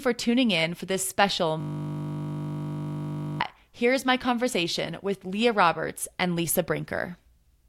for tuning in for this special here's my conversation with Leah Roberts and Lisa Brinker.